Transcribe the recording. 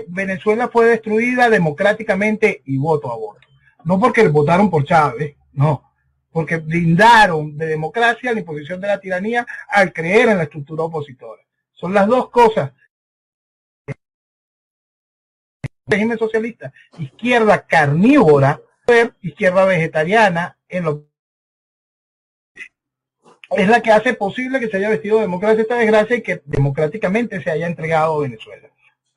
Venezuela fue destruida democráticamente y voto a voto. No porque votaron por Chávez, no, porque brindaron de democracia la imposición de la tiranía al creer en la estructura opositora. Son las dos cosas. El régimen socialista, izquierda carnívora, izquierda vegetariana en la es la que hace posible que se haya vestido democracia esta desgracia y que democráticamente se haya entregado a Venezuela.